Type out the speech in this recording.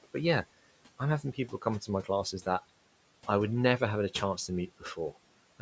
But yeah, I'm having people come to my classes that I would never have had a chance to meet before,